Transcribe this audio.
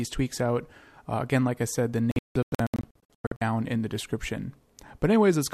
these tweaks out, uh, again, like I said, the names of them are down in the description. But anyways, let's